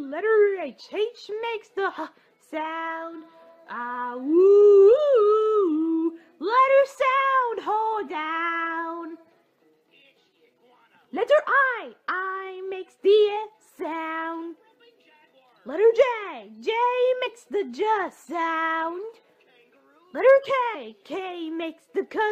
letter H. H makes the H sound. Ah, uh, woo. Letter sound, hoedown. Letter I. I makes the sound. Letter J. J makes the J sound. Letter K. K makes the K